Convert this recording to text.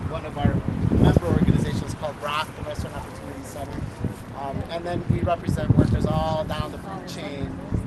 one of our member organizations called ROC, the Restaurant Opportunity Center. Um, and then we represent workers all down the food chain,